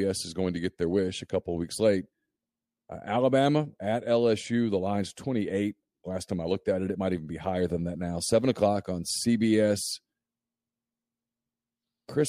CBS is going to get their wish a couple weeks late. Uh, Alabama at LSU. The line's 28. Last time I looked at it, it might even be higher than that now. Seven o'clock on CBS. Chris,